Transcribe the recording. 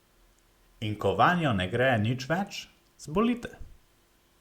In ko vanjo ne gre nič več, zbolite.